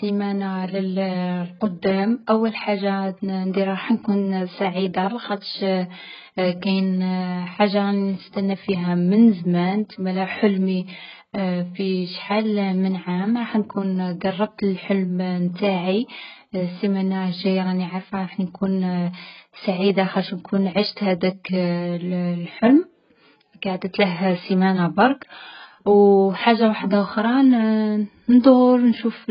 سيمانة للقدام، أول حاجة نديرها رح نكون سعيدة لخدش كاين حاجة نستنى فيها من زمان. تسما حلمي في شحال من عام رح نكون قربت للحلم نتاعي، سيمانة الجاية راني عارفا رح نكون سعيدة خدش نكون عشت هاداك الحلم. قعدت له سيمانة برك، وحاجة وحدوخرى ن-ندور نشوف